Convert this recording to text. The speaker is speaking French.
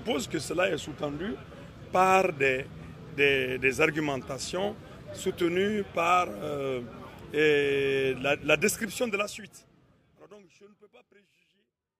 suppose que cela est sous-tendu par des, des, des argumentations soutenu par euh, la, description de la suite. Alors donc je ne peux pas préjuger